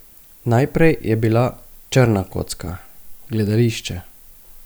Najprej je bila črna kocka, gledališče.